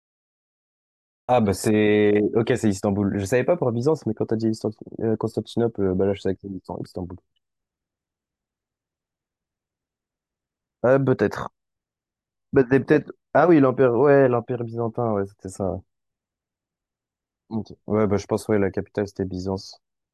Ah bah c'est... Ok, c'est Istanbul. Je savais pas pour Byzance, mais quand t'as dit Istan- euh, Constantinople, euh, bah là je savais que c'était Istan- Istanbul. Ah peut-être. Bah c'est peut-être... Ah oui, l'Empire... Ouais, l'Empire byzantin, ouais, c'était ça. ouais. Ok. Ouais, bah je pense, ouais, la capitale c'était Byzance.